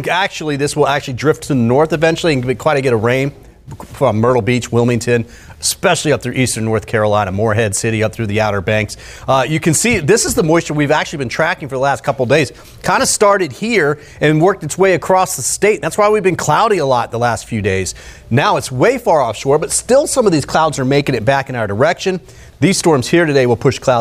actually this will actually drift to the north eventually and quite a get of rain from Myrtle Beach, Wilmington, especially up through eastern North Carolina, Morehead City, up through the Outer Banks. Uh, you can see this is the moisture we've actually been tracking for the last couple days. Kind of started here and worked its way across the state. That's why we've been cloudy a lot the last few days. Now it's way far offshore, but still some of these clouds are making it back in our direction. These storms here today will push clouds